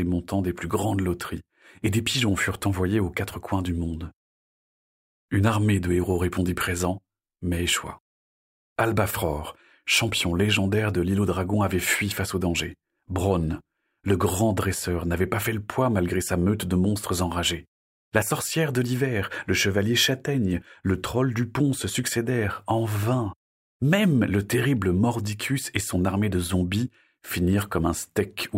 montants des plus grandes loteries, et des pigeons furent envoyés aux quatre coins du monde. Une armée de héros répondit présent, mais échoua. Albafror, champion légendaire de l'île aux dragons, avait fui face au danger. Bron, le grand dresseur, n'avait pas fait le poids malgré sa meute de monstres enragés. La sorcière de l'hiver, le chevalier châtaigne, le troll du pont se succédèrent en vain même le terrible Mordicus et son armée de zombies finirent comme un steak